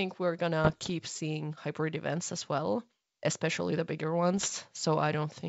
think we're gonna keep seeing hybrid events as well, especially the bigger ones. So I don't think